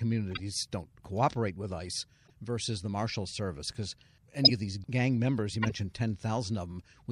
communities don't cooperate with ICE, versus the Marshal Service? Because any of these gang members, you mentioned 10,000 of them, we